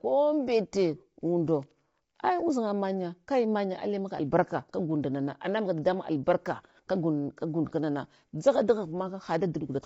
ko mbete undo ei udzanga manya kai manya allah yimaka albarka kagundnana, ana maga dadamun albarka kagun kagun kanana, dzagha dan ghvmaka hadaɗuɗuk